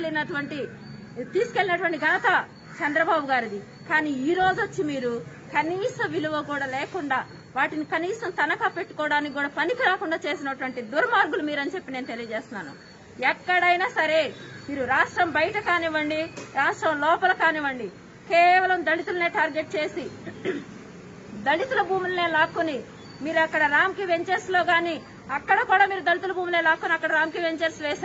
వెళ్ళినటువంటి తీసుకెళ్లినటువంటి ఘనత చంద్రబాబు గారిది కానీ ఈ రోజు వచ్చి మీరు కనీస విలువ కూడా లేకుండా వాటిని కనీసం తనఖా పెట్టుకోవడానికి కూడా పనికి రాకుండా చేసినటువంటి దుర్మార్గులు మీరని చెప్పి నేను తెలియజేస్తున్నాను ఎక్కడైనా సరే మీరు రాష్ట్రం బయట కానివ్వండి రాష్ట్రం లోపల కానివ్వండి కేవలం దళితులనే టార్గెట్ చేసి దళితుల భూములనే లాక్కొని మీరు అక్కడ రామ్కి వెంచర్స్ లో గాని అక్కడ కూడా మీరు దళితుల భూములే లాక్కొని అక్కడ రామ్కి వెంచర్స్